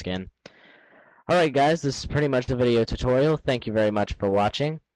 skin. Alright guys, this is pretty much the video tutorial. Thank you very much for watching.